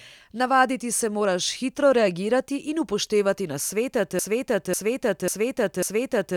Navaditi se moraš hitro reagirati in upoštevati nasvete